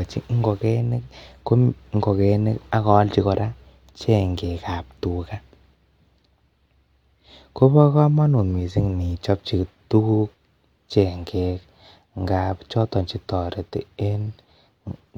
ingogenik ko ingogenik ak ayalchii kora chengeek ab tugaah ko bo kamanut missing inichapchii tuguuk chengek kaap chotoon che taretii eng